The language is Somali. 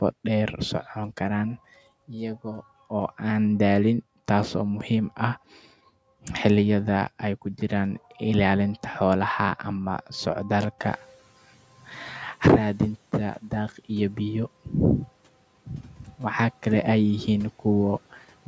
dheer socon karaan iyaga oo aan daalin, taasoo muhiim u ah xilliyada ay ku jiraan ilaalinta xoolaha ama socdaalka raadinta daaq iyo biyo. Waxa kale oo ay yihiin kuwo